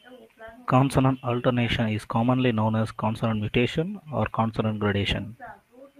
Consonant alternation is commonly known as consonant mutation or consonant gradation.